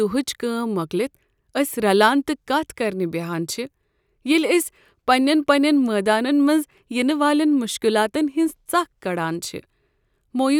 دۄہٕچ کٲم مۄکلتھ أسۍ رلان تہٕ کتھ کرنہ بہان چھ، ییٚلہ أسۍ پنٛنٮ۪ن پنٛنٮ۪ن مٲدانن منٛز ینہٕ والٮ۪ن مشکلاتن ہنز ژكھ كڈان چھِ،